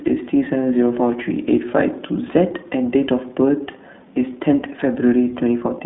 IS T seven Zero four three eight five two Z and Date of birth IS tenth February twenty fourteen